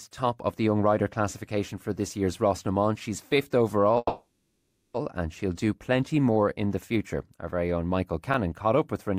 top of the young rider classification for this year's Ross She's fifth overall, and she'll do plenty more in the future. Our very own Michael Cannon caught up with